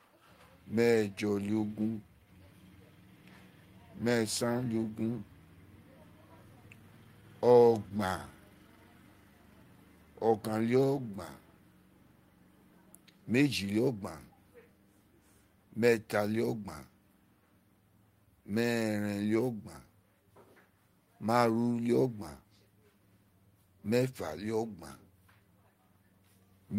méèjọ- le- ogun méè san-le-ogun ọgban ọkan- le- ọgban meji- le- ọgban méèta-le-ọgban méèrẹn-le-o̱gban máàru-le-ọgban. méèfa- le- ọgban